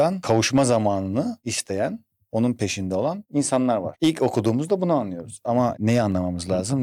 kavuşma zamanını isteyen onun peşinde olan insanlar var. İlk okuduğumuzda bunu anlıyoruz. Ama neyi anlamamız lazım?